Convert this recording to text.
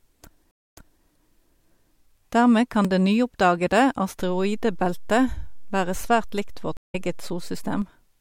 Dermed kan det nyoppdagede asteroidebelte være svært likt vårt eget solsystem.